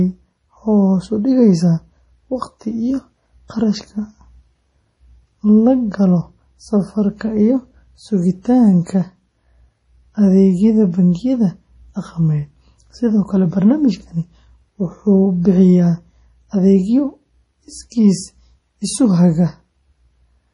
hoos u dhigaysaa waqtiga iyo kharashka la galo safarka iyo sugitaanka adeegyada bangiyada dhaqameed. Sidoo kale, barnaamijkani wuxuu bixiyaa adeegyo iskiis isu haga